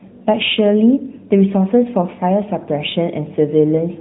but surely the resources for fire suppression and surveillance